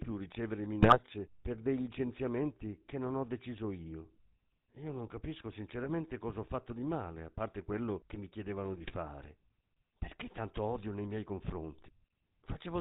più ricevere minacce per dei licenziamenti che non ho deciso io. Io non capisco sinceramente cosa ho fatto di male, a parte quello che mi chiedevano di fare. Perché tanto odio nei miei confronti? Facevo